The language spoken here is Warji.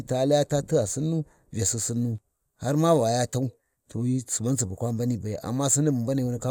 ta lay ta tigha Sinnu Vyasi Sinnu, harma va ya tau, suban subu kwa mbani be-e, amma Sinni bu mbanai wu ndaka